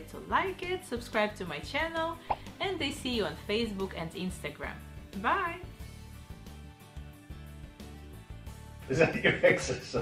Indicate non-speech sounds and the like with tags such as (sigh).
to like it, subscribe to my channel, and I see you on Facebook and Instagram. Bye! Is that your (laughs) exercise?